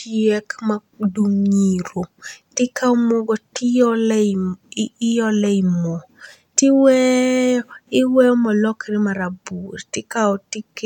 chiek madum iro tikawo muogo tiolo ei mo tiweyo iweyo molokre marabuor tikawo tiketo